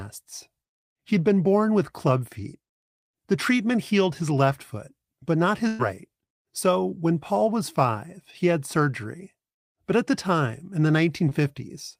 casts. He'd been born with club feet. The treatment healed his left foot, but not his right. So when Paul was five, he had surgery. But at the time, in the 1950s,